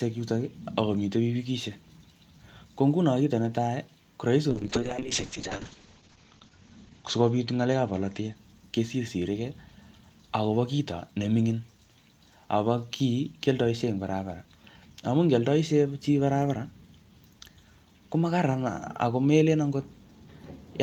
yutok, akomitei pikipikishek. Ko nguno kito netai, ko rahisi kobitu ajalishek chechang, sikobit ngalekab bolotet, kesirsirikey akobo kito ne mingin, abo kiiy kialdoishie eng barabara. Amuu ndialdoishei chi barabara, ko makararan ako melen angot,